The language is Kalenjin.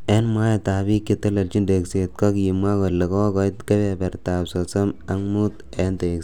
Eng mwaet ab bik chetelejin tekset kokimwa kole kokoit kebeberta ab sosom ak mut eng tekset.